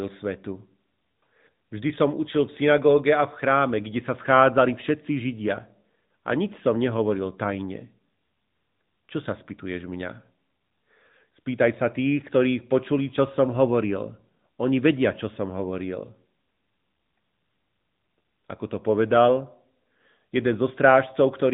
svetu. Vždy som učil v synagóge a v chráme, kde sa schádzali všetci Židia a nič som nehovoril tajne. Čo sa spýtuješ mňa? Spýtaj sa tých, ktorých počuli, čo som hovoril. Oni vedia, čo som hovoril. Ako to povedal, jeden zo strážcov, ktorý